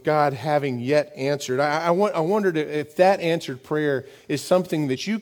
God having yet answered. I, I, wondered if that answered prayer is something that you